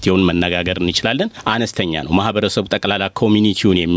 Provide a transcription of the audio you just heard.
መፍትሄውን መነጋገር እንችላለን። አነስተኛ ነው ማህበረሰቡ ጠቅላላ ኮሚኒቲውን